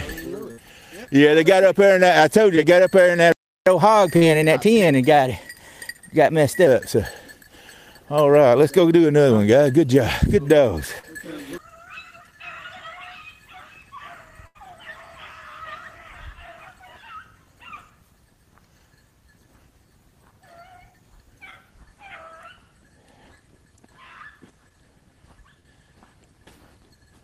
they? Yeah, they got up there in that. I told you, they got up there in that old hog pen in that tin and got it, got messed up. So, all right, let's go do another one, guys. Good job, good dogs.